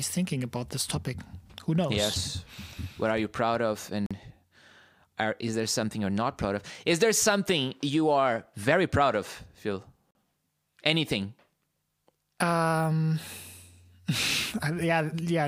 thinking about this topic. Who knows? Yes. What are you proud of, and are, is there something you're not proud of? Is there something you are very proud of, Phil? Anything? Um. yeah, yeah.